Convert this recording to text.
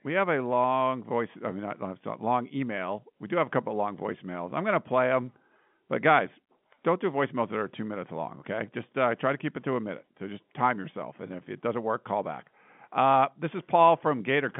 we have a long voice. I mean, not, not long email. We do have a couple of long voicemails. I'm going to play them, but guys, don't do voicemails that are two minutes long. Okay, just uh, try to keep it to a minute. So just time yourself, and if it doesn't work, call back. Uh, this is Paul from Gator